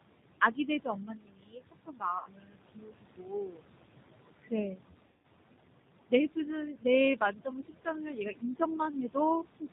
아기 돼지 엄마님이 조금 마음을 비우시고 그래 내 수준 내 만점은 10점이면 얘가 2점만 해도 칭찬을